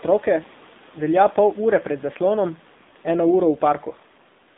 otroke velja pol ure pred zaslonom, eno uro v parku.